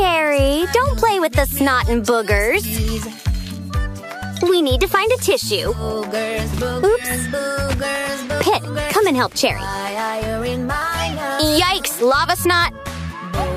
Cherry. Don't play with the snot and boogers. We need to find a tissue. Oops. Pit, come and help Cherry. Yikes, lava snot.